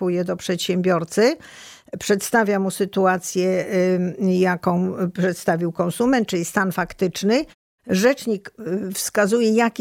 do przedsiębiorcy przedstawia mu sytuację, jaką przedstawił konsument, czyli stan faktyczny. Rzecznik y, wskazuje, jaki